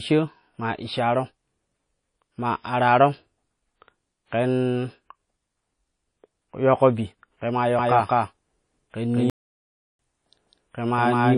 nishsha maa ishshara maa araro yokko bi, ke maa yokka ken nina ke maa niga